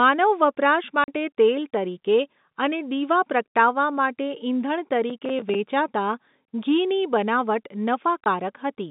માનવ વપરાશ માટે તેલ તરીકે અને દીવા પ્રગટાવવા માટે ઇંધણ તરીકે વેચાતા ઘીની બનાવટ નફાકારક હતી.